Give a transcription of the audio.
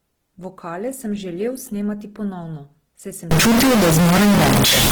Vokale sem želel snemati ponovno, saj sem se čutil, da zmorem več.